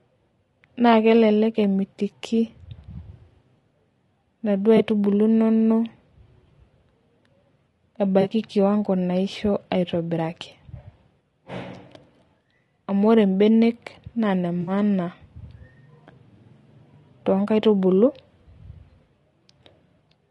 naa kelelek kemitiki inaduoo aitubulu inonok, ebaiki kiwango naisho aitobiraki, amu ore Ibenek naa ine maana, too nkaitubulu.